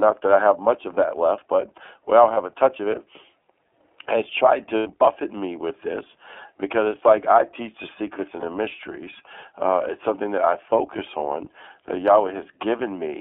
not that I have much of that left, but we all have a touch of it has tried to buffet me with this because it's like I teach the secrets and the mysteries. Uh, it's something that I focus on that Yahweh has given me